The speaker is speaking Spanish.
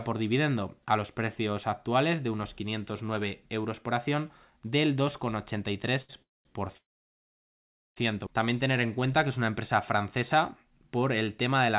por dividendo a los precios actuales de unos 509 euros por acción del 2,83%. También tener en cuenta que es una empresa francesa por el tema de las